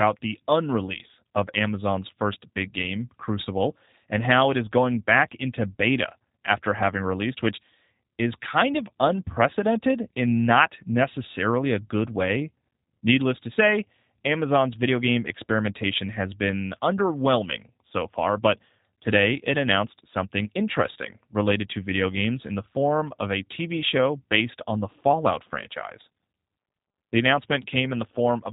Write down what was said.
about the unrelease of Amazon's first big game, Crucible, and how it is going back into beta after having released, which is kind of unprecedented in not necessarily a good way. Needless to say, Amazon's video game experimentation has been underwhelming so far, but today it announced something interesting related to video games in the form of a TV show based on the Fallout franchise. The announcement came in the form of